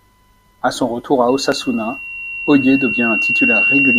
À son retour à Osasuna, Oier devient un titulaire régulier